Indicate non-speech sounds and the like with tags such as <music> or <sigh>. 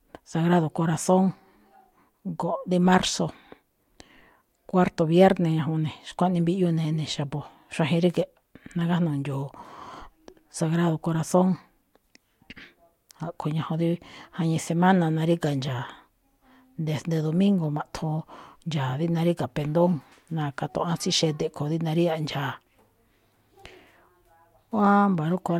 sagrado corazón go̱nꞌ dí marzo, cuarto vierne ñajuun ne̱, xkuaꞌnii mbiꞌyuu ne̱ ene̱ xa̱bo̱ xuajen ríge̱ꞌ, nagájnuu ndxo̱o̱ sagrado corazón, <noise> a̱ꞌkho̱ ñajuun rí jañii semana nríga̱ ndxa̱a̱, <noise> desde domingo ma̱ꞌthoo ndxa̱a̱ rí naríga̱ pendón, <noise> na̱ka̱tuaꞌán tsí xede̱ kho̱ rí naríya̱ꞌ ndxa̱a̱. <noise> wámba̱ rúꞌkho̱